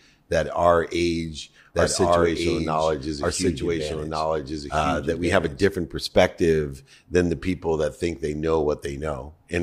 – that our age, our situational knowledge is a huge advantage. Uh, that we have a different perspective than the people that think they know what they know. And